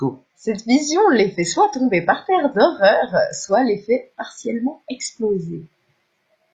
Cette vision les fait soit tomber par terre d'horreur, soit les fait partiellement exploser.